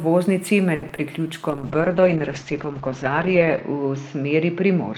obvoznici med priključkom Brdo in razcepom Kozarje v smeri Primorski.